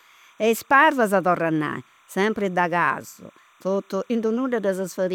E is pardulas, torru a nai, sempri de casu, totu in ddu nudda ddas